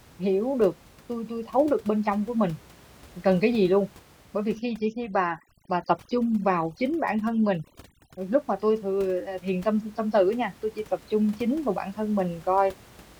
hiểu được tôi tôi thấu được bên trong của mình cần cái gì luôn bởi vì khi chỉ khi bà bà tập trung vào chính bản thân mình lúc mà tôi thừa à, thiền tâm tâm tử nha tôi chỉ tập trung chính vào bản thân mình coi